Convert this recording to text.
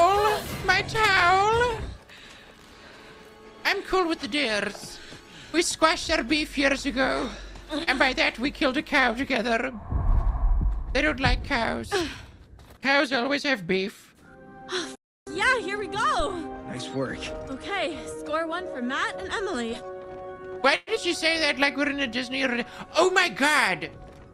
My towel! I'm cool with the deers. We squashed their beef years ago, and by that we killed a cow together. They don't like cows. Cows always have beef. yeah, here we go. Nice work. Okay, score one for Matt and Emily. Why did you say that like we're in a Disney Oh my god!